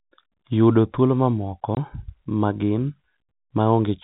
Yudo thuolo mamoko, ma gin "maonge